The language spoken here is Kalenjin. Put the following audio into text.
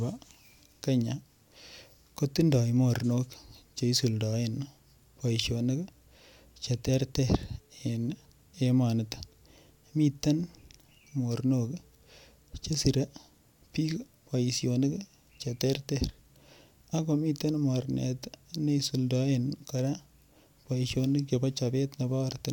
Kenya kotindoi mornok cheisuldaen boishonik che terter eng emoniton miten mornok chesire biik boishonik cheterter akomiten mornet neisuldoen kora boishonik nebo chobet nebo